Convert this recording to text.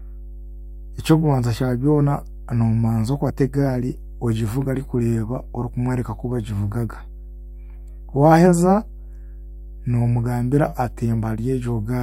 eky'okubanza kya byona, noomanza okwate egaari ogivuga arikureeba orikumwereka oku bagivugaga. Waaheza, noomugambira atemba aharyegyo